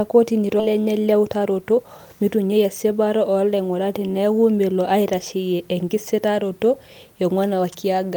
kotini lenye le utaroto o mitunyia esipata o laingurak teneeku melo aitasheyia ekisitaroto," Eiguan Wakiaga.